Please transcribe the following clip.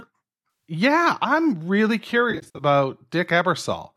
Yeah, I'm really curious about Dick Ebersol.